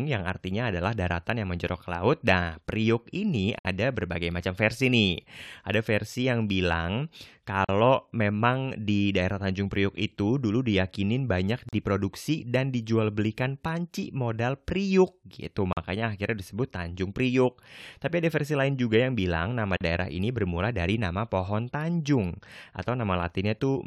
yang artinya adalah daratan yang menjorok ke laut. Nah, Priuk ini ada berbagai macam versi nih. Ada versi yang bilang kalau memang memang di daerah Tanjung Priuk itu dulu diyakinin banyak diproduksi dan dijual belikan panci modal Priuk gitu. Makanya akhirnya disebut Tanjung Priuk. Tapi ada versi lain juga yang bilang nama daerah ini bermula dari nama pohon Tanjung atau nama latinnya tuh